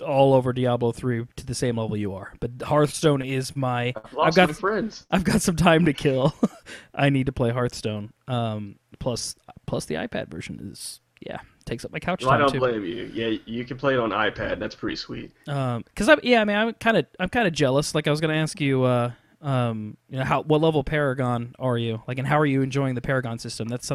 all over Diablo 3 to the same level you are. But Hearthstone is my I've, I've got friends. I've got some time to kill. I need to play Hearthstone. Um plus plus the iPad version is yeah, takes up my couch well, time I don't too. blame you. Yeah, you can play it on iPad. That's pretty sweet. Um cuz I yeah, I mean I'm kind of I'm kind of jealous like I was going to ask you uh um you know how what level paragon are you? Like and how are you enjoying the paragon system? That's